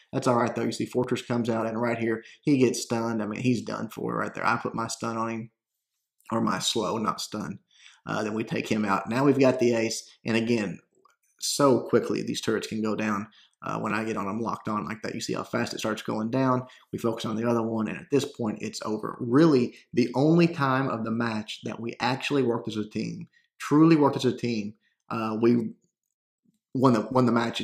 That's all right though. You see Fortress comes out and right here he gets stunned. I mean he's done for right there. I put my stun on him or my slow, not stun. Uh, then we take him out. Now we've got the ace, and again, so quickly these turrets can go down. Uh, when I get on them locked on like that, you see how fast it starts going down. We focus on the other one, and at this point, it's over. Really, the only time of the match that we actually worked as a team truly worked as a team. Uh, we won the won the match in